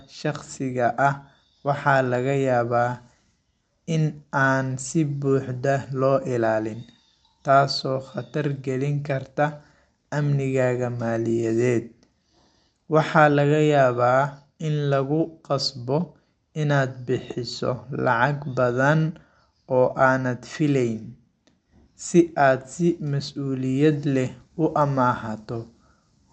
shakhsiga ah waxaa laga yaabaa in aan si buuxda loo ilaalin, taasoo khatar gelin karta amnigaaga maaliyadheed. Waxaa laga yaabaa in lagu qasbo inaad bixiso lacag badan oo aanad filayn. Si aad si mas’uuliyad leh u amaahato,